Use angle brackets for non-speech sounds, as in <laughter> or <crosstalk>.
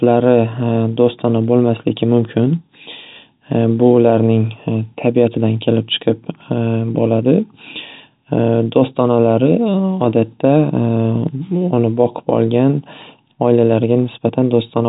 zotlari <hesitation> do‘stona bo‘lmasligi mumkin. <hesitation> Bu ularning tabiatidan kelib chiqib <hesitation> bo‘ladi. <hesitation> Do‘stonalari odatda <hesitation> uni boqib olgan oilalariga nisbatan do‘stona